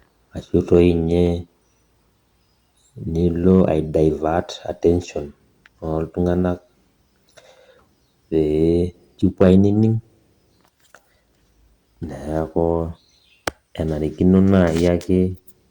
ashua dii ninye nilo adaivat attention neeku enarikinono naaji ake